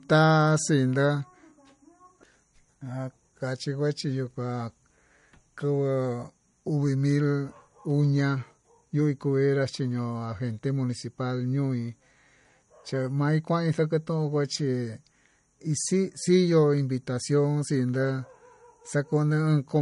nvita'a xenda ha kachikuechí yuu kuá kuu uvi mil uña ñuu kuenrá chiño'o agente municipal ñoí, xhemai kuai xakatonka chí hi xi xiyo invitaci+on xindá xakunión